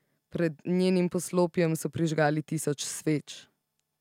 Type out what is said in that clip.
Pred njenim poslopjem so prižgali tisoč sveč.